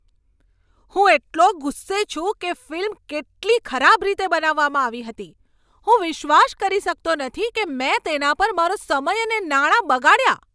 હું એટલો ગુસ્સે છું કે ફિલ્મ કેટલી ખરાબ રીતે બનાવવામાં આવી હતી. હું વિશ્વાસ કરી શકતો નથી કે મેં તેના પર મારો સમય અને નાણાં બગાડ્યા.